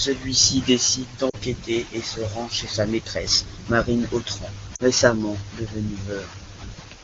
Celui-ci décide d’enquêter et se rend chez sa maîtresse, Marie Autran, récemment devenue veuve.